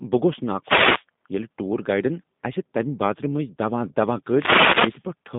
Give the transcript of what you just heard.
بہٕ گوس ناخۄش ییٚلہ ٹوٗر گایڈن أسہِ تمہ بازرٕ منٛزٕ دوان دوان کٔڑۍ ییٚتہ بہٕ